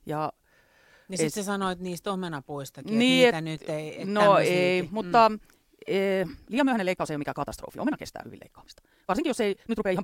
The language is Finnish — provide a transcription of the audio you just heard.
Ja niin sitten sä sanoit niistä omenapuistakin, niin, että niitä nyt ei... Et no ei, liikin. Mm. mutta... Mm. E- Liian myöhäinen leikkaus ei ole mikään katastrofi. Omena kestää hyvin leikkaamista. Varsinkin jos se ei nyt rupea ihan